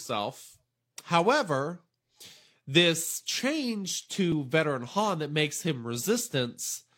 yourself. However, this change to veteran Han that makes him resistance,